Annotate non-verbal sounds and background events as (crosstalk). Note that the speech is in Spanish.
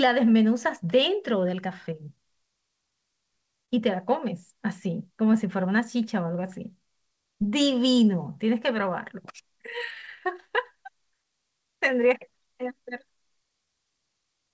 la desmenuzas dentro del café y te la comes así, como si fuera una chicha o algo así. Divino, tienes que probarlo. (laughs) Tendrías que hacer.